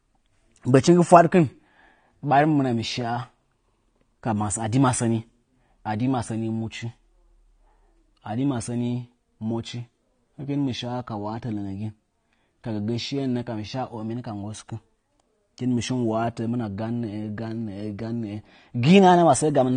bəchi fwaɗkɨn ɓarin mɨ mɨna shə a di masənin mochi, hɨkin mɨ shə ka uhətə lənəgin kagəgə shiye nə kam nəə shə omin ka nggoskɨn. Hɨkin mɨ shi uhətə, gan nəə, gan nəə, gan nəə, gɨi nahannə masəə gamɨni